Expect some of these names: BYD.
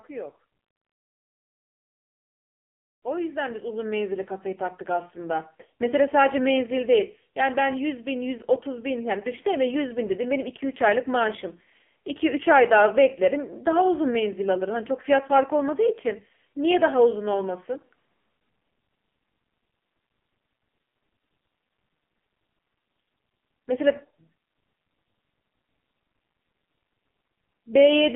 yok. O yüzden biz uzun menzili kafayı taktık aslında. Mesela sadece menzil değil. Yani ben 100 bin, 130 bin yani düşünsene ben 100 bin dedim benim 2-3 aylık maaşım. 2-3 ay daha beklerim daha uzun menzil alırım. Hani çok fiyat farkı olmadığı için niye daha uzun olmasın? Mesela BYD